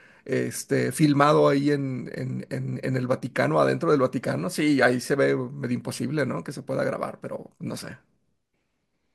este, filmado ahí en, en, en, en el Vaticano, adentro del Vaticano, sí, ahí se ve medio imposible, ¿no? Que se pueda grabar, pero no sé.